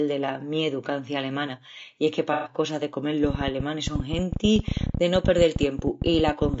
dela mi educancia alemana, i es que pala cosas de comel los alemanis son genti de no perdel tiempu i la